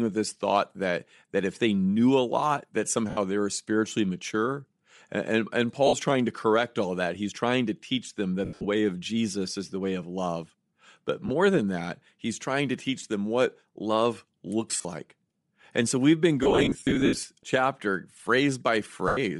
with this thought that, that if they knew a lot, that somehow they were spiritually mature. And, and Paul's trying to correct all that. He's trying to teach them that the way of Jesus is the way of love. But more than that, he's trying to teach them what love looks like. And so we've been going through this chapter phrase by phrase,